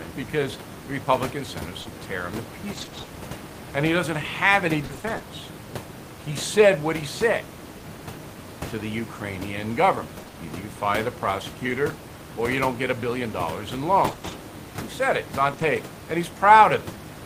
because the Republican senators will tear him to pieces. And he doesn't have any defense. He said what he said to the Ukrainian government either you fire the prosecutor or you don't get a billion dollars in loans. He said it, it's on tape, and he's proud of it.